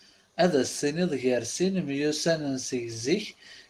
Ad as-tiniḍ gar sin myussanen seg zik